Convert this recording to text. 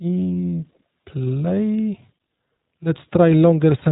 i play. Let's try longer